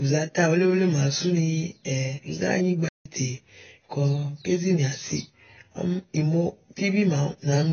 ù zata wulé wulé màawu sú ni ùú zá nyì ígbaletè kɔ ké zinìà siì. ɔmi ìmo tíbí màawu nà mi